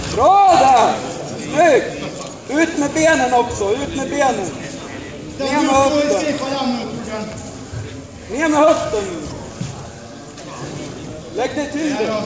Bra där! Snyggt! Ut med benen också, ut med benen. Ner med höften. Ner med höften nu. Lägg ner tyngden.